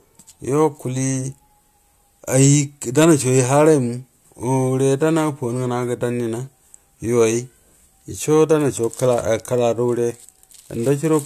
yo kuli ayi danasho agi harai mama re dana fonu ngungu dan nina ye wai yusho danasho kəladure ndashodo